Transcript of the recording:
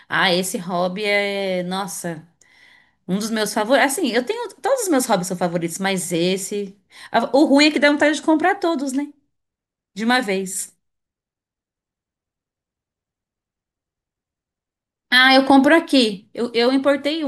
Ah, esse hobby é, nossa, um dos meus favoritos. Assim, eu tenho, todos os meus hobbies são favoritos, mas esse. a- O ruim é que dá vontade de comprar todos, né? De uma vez. Ah, eu compro aqui. Eu, eu importei